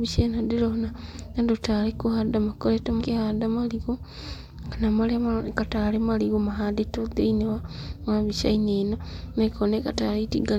mbica ĩno ndĩrona andũ tarĩ kũhanda makoretwo makĩhanda marigũ, kana marĩa maroneka tarĩ marigũ mahandĩtwo thĩinIĩ wa mbica-inĩ ĩno, na ĩkoneka tarĩ itinga